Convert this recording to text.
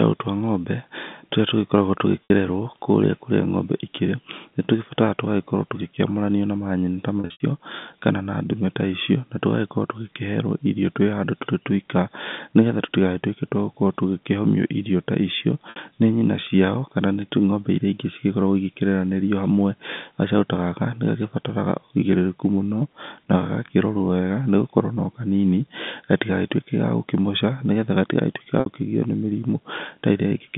twa ng'ombe tũrĩa tũgĩkoragwo tũgĩkĩrerwo kũrĩa kũrĩa ng'ombe ikĩrĩ, nĩ tũgĩbataraga gũkorwo tũgĩkĩamũranio na manyina ta macio kana na ndume ta icio, na tũgagĩkorwo tũgĩkĩherwo irio twĩ handũ tũrĩ twika, nĩgetha tũtigagĩtuĩke twa gũkorwo tũgĩkĩhomio irio ta icio, nĩ nyina ciao kana nĩ ng'ombe iria ingĩ cigĩkoragwo igĩkĩreranĩrio hamwe. Gacaũ ta gaka nĩ gagĩbataraga ũigĩrĩrĩku mũno na gagakĩrorwo wega nĩ gũkorwo no kanini gatigagĩtuĩke ga gũkĩmoca, nĩgetha gatigagĩtuĩke ga kũgio nĩ mĩrimũ ta ĩrĩa ĩngĩkĩrehwo